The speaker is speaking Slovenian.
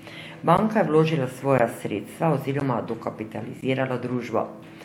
Banka je vložila svoja sredstva oziroma dokapitalizirala družbo.